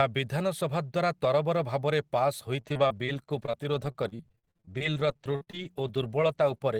ବିଧାନ ସଭାଦ୍ୱାରା ତରବର ଭାବରେ ପାଶ୍ ହୋଇଥିବା ବିଲ୍‌କୁ ପ୍ରତିରୋଧ କରି ବିଲ୍‌ର ତୃଟି ଓ ଦୁର୍ବଳତା ଉପରେ